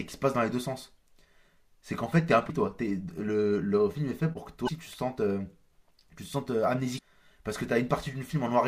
qu'il se passe dans les deux sens. C'est qu'en fait, t'es un peu toi. T'es- le, le film est fait pour que toi aussi, tu te sentes, euh, tu te sentes euh, amnésique. Parce que t'as une partie du film en noir